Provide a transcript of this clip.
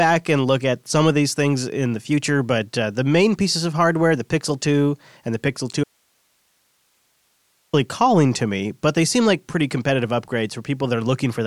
back and look at some of these things in the future, but uh, the main pieces of hardware, the Pixel 2 and the Pixel 2 calling to me, but they seem like pretty competitive upgrades for people that are looking for